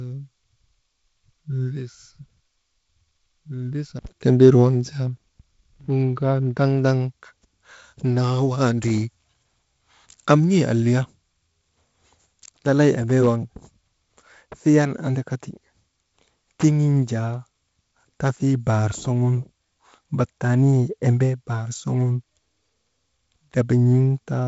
» naawaa ndrii am n̰ee alliya lalay embee waŋ fiyan andakati tigin jaa tafii baar suŋ bataaniyee embee baar suŋuŋ draban̰iŋ taa